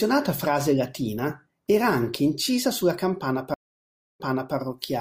menzionata frase latina era anche incisa sulla campana parrocchiale.